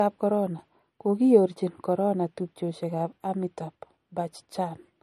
ab corona: Kogiyorjin corona tupchosiek ab Amitabh Bachchan.